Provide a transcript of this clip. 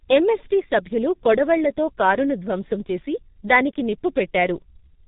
MST సభ్యులు కొడవళ్లతో కారును ధ్వంసం చేసి, దానికి నిప్పు పెట్టారు.